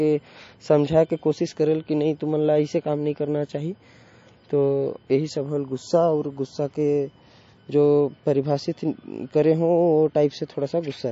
की तुमन ला। ऐसे काम नही करे के चाहि यही गुस्सा के परिभाषित करे हो ओहि। टाइप ले होथे